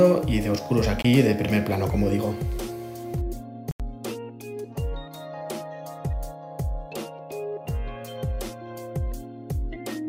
y de oscuros aquí de primer plano, como digo.